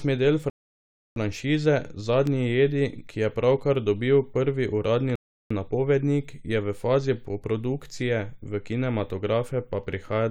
del franšize, Zadnji jedi, ki je pravkar dobil prvi uradni napovednik, je v fazi poprodukcije, v kinematografe pa prihaja